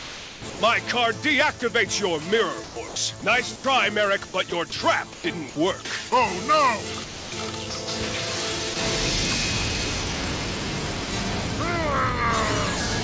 My card deactivates your mirror force. Nice try, Marik, but your trap didn't work. Oh no!